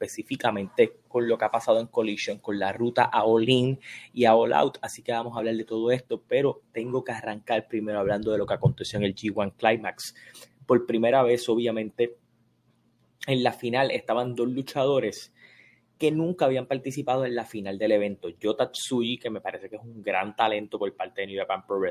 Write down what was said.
específicamente con lo que ha pasado en Collision, con la ruta a All In y a All Out. Así que vamos a hablar de todo esto, pero tengo que arrancar primero hablando de lo que aconteció en el G1 Climax por primera vez, obviamente, en la final estaban dos luchadores que nunca habían participado en la final del evento. Yota Tsuji, que me parece que es un gran talento por parte de New Japan Pro